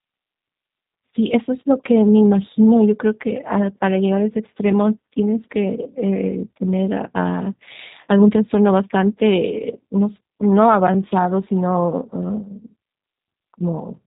Sí, eso es lo que me imagino. Yo creo que ah, para llegar a ese extremo tienes que eh, tener ah, algún trastorno bastante, no, s- no avanzado, sino ah, como,